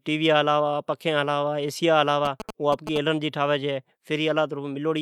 ٹی وی ھلاوا پکھین ھلاوا ،ایسیا ھلاوا اللہ جی ترفون فری